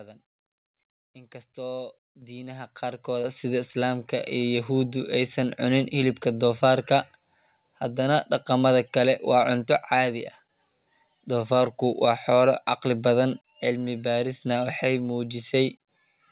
badhan, inkasto dinaha qarkodha sidha islamka ii yahuda eyy san cunin hilibka dofarka hadana daqamdha kale wa cunta cadhi ahh, dofarku wa xola caqli badhan cilmi barisna waxey mujisay